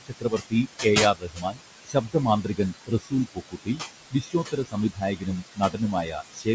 ചക്രവർത്തി A R Rahman ശബ്ദമാന്ത്രികൻ റസൂൽ പൂക്കുട്ടി വിശ്വോത്തര സംവിധായകനും നടനുമായ